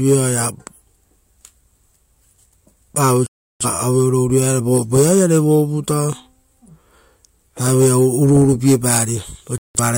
avukapairaravi. Vavoea oea auero urioaera, voeaoia-re vovutao. Ra voea urupiepari osia varaia